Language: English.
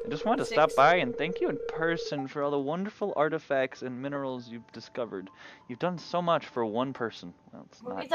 I just wanted to Six. stop by and thank you in person for all the wonderful artifacts and minerals you've discovered. You've done so much for one person. Well, well, not... We've